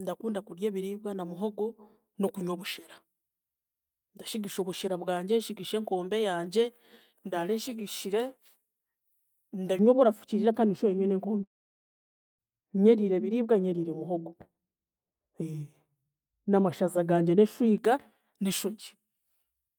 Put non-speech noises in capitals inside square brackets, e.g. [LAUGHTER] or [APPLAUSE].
ndakunda kurya ebiriibwa na muhogo n'okunywa obushera. Ndashigisha obushera bwangye nshigishe enkombe yangye ndaare nshigishire, ndanywa oburafukiirira kandi nshube nywe n'enkombe nyeriire ebiriibwa nyeriire muhogo. [HESITATION] Namashaza gangye n'eshwiga n'eshogye.